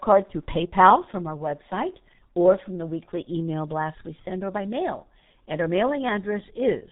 card through PayPal from our website or from the weekly email blast we send or by mail. And our mailing address is